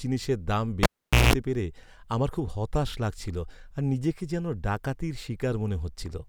জিনিসের দাম পেরে আমার খুব হতাশ লাগছিল আর নিজেকে যেন ডাকাতির শিকার মনে হচ্ছিল।